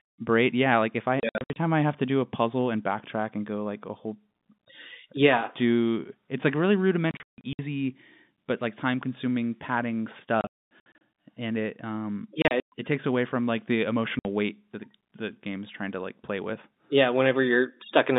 braid. Yeah, like if I yeah. every time I have to do a puzzle and backtrack and go like a whole yeah do it's like really rudimentary, easy, but like time consuming padding stuff, and it um yeah it's it takes away from like the emotional weight that the, the game's trying to like play with yeah, whenever you're stuck in